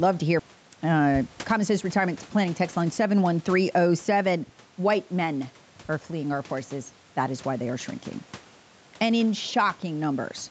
Love to hear Uh, Common Sense retirement planning text line 71307. White men are fleeing our forces. That is why they are shrinking. And in shocking numbers.